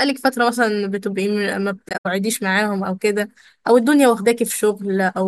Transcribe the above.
بقالك فترة مثلا بتبقي م- ما بتقعديش معاهم أو كده أو الدنيا واخداكي في شغل أو